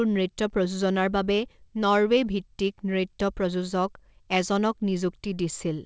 নৃত্য প্ৰযোজনাৰ বাবে নৰৱে' ভিত্তিক নৃত্য প্ৰযোজক এজনক নিযুক্তি দিছিল।